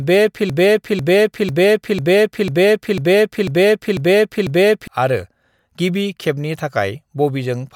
बे फिल्मआ आरो गिबि खेबनि थाखाय बबीजों